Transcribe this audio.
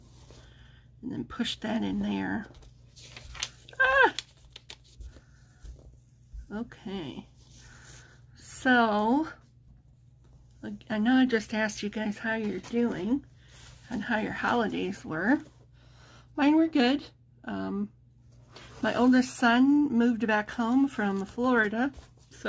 and then push that in there. Ah! Okay. So I know I just asked you guys how you're doing and how your holidays were. Mine were good. Um, my oldest son moved back home from Florida,